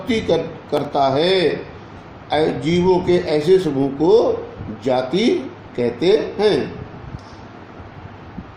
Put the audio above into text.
कर, करता है जीवों के ऐसे समूह को जाति कहते हैं